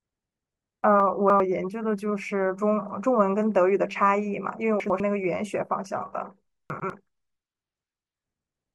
呃，我研究的就是中中文跟德语的差异嘛，因为我是那个语言学方向的。嗯